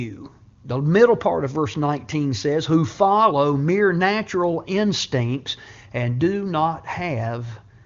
you. The middle part of verse 19 says, who follow mere natural instincts and do not have